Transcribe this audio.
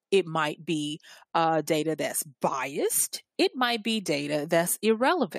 it might be uh, data that's biased. It might be data that's irrelevant.